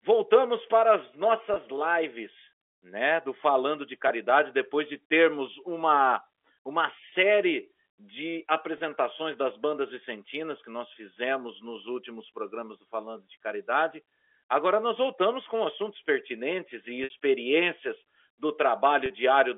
Voltamos para as nossas lives, né, do Falando de Caridade, depois de termos uma, uma série de apresentações das bandas vicentinas que nós fizemos nos últimos programas do Falando de Caridade. Agora nós voltamos com assuntos pertinentes e experiências do trabalho diário